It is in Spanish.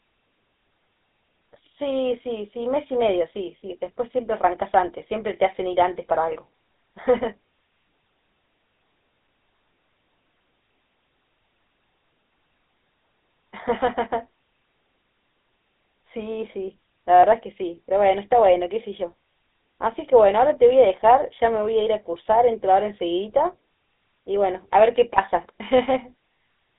Sí, sí, sí, mes y medio, sí, sí. Después siempre arrancás antes, siempre te hacen ir antes para algo. Sí, sí, la verdad es que sí, pero bueno, está bueno, qué sé yo. Así que bueno, ahora te voy a dejar, ya me voy a ir a cursar, entro ahora enseguidita y bueno, a ver qué pasa.